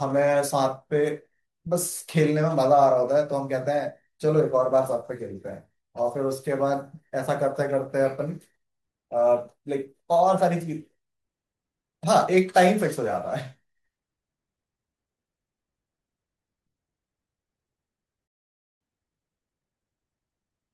हमें साथ पे बस खेलने में मजा आ रहा होता है तो हम कहते हैं चलो एक और बार साथ पे खेलते हैं और फिर उसके बाद ऐसा करते करते अपन लाइक और सारी चीज हाँ एक टाइम फिक्स हो जाता है